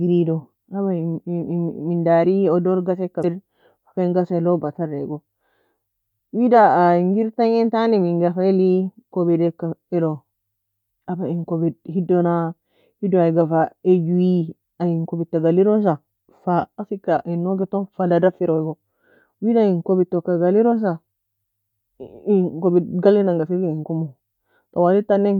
girido aba min dari odor gasie ka elir ken gaselo batarego. Wida a engir tangi ming fa eli kubd eka elo aba en kubd hidona hido ayga fa eguie aye fa en kobod ta galirosa fa asika en nougi elton fala dafir eague wida ein kobid toue galirosa en kobid galen nanga komo twali tan eain